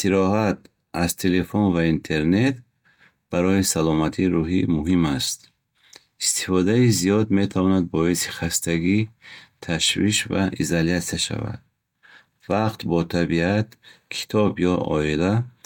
истироҳат аз телефон ва интернет барои саломатии рӯҳӣ муҳим аст. Истифодаи зиёд метавонад боиси хастагӣ, ташвиш ва изалятсия шавад. Вақт бо табиат, китоб ё оила